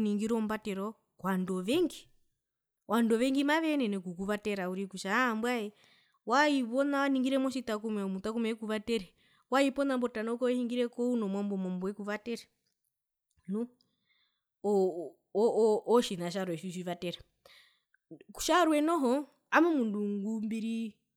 okuningira ombatero kovandu ovengi ovandu ovengi maveenene okukuvatera uriri kutja aa mbwae wai kona waningire motjitakume omutakume wekuvatere wai ponambo otanauka wahingire kuno mwambo omwambo wekuvatere nu o oo otjina tjimwe tjitjivatera, tjarwe noho ami omundu ngumbiri